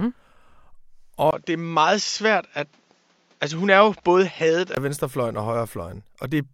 Mm-hmm. Og det er meget svært at... Altså, hun er jo både hadet af venstrefløjen og højrefløjen. Og det er